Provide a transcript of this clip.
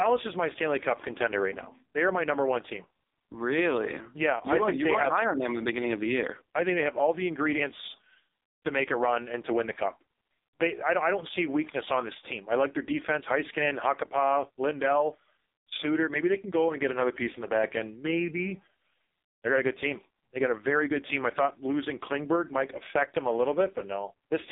Dallas is my Stanley Cup contender right now. They are my number one team. Really? Yeah, you I think they were high on them at the beginning of the year. I think they have all the ingredients to make a run and to win the cup they I don't I don't see weakness on this team. I like their defense, Heiskanen, Hakanpää, Lindell, Suter. Maybe they can go and get another piece in the back end. Maybe they got a good team. They got a very good team. I thought losing Klingberg might affect them a little bit, but no. This